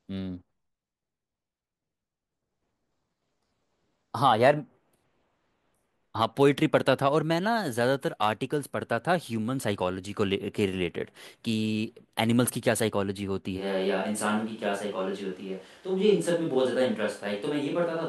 हम्म हाँ यार हाँ पोइट्री पढ़ता था और मैं ना ज़्यादातर आर्टिकल्स पढ़ता था ह्यूमन साइकोलॉजी को ले के रिलेटेड कि एनिमल्स की क्या साइकोलॉजी होती है या इंसानों की क्या साइकोलॉजी होती है तो मुझे इन सब में बहुत ज़्यादा इंटरेस्ट था एक तो मैं ये पढ़ता था